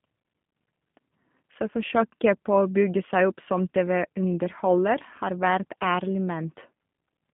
Så forsøket på å bygge seg opp som TV-underholder har vært ærlig ment.